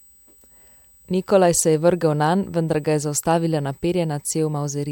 Nikolaj se je vrgel nanj, vendar ga je zaustavila naperjena cev mavzerice.